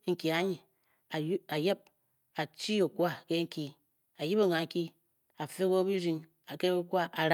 nki anyi a yibing a chi okwa nke nki, ayibing ganki a fe birdying, a fe kikwa a